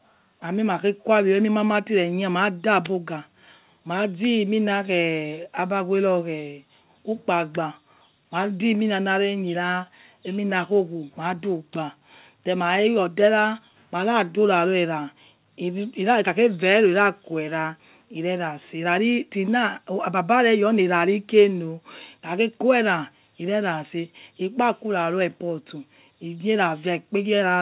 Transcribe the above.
amie makhkhe queiawiyo emi̱ marareyera mada aboga zi̱ emi nakhe̱ a̱bawero khe ukpagba ma̱ di̱ eminanareyerah emina khogho̱ ma̱ du̱gba̱ then ma kha̱kerurodera iradurayerah ikha̱khevaero iraquerah irareratse̱ rari̱ till na̱ abareyona̱ erarikheno ikhakhequera̱ ireratse ikpaqurayoipoty inerava ikpegirawo.